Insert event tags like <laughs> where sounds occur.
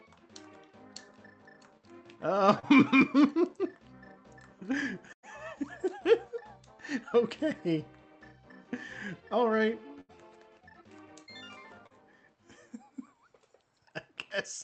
Um. <laughs> okay. All right.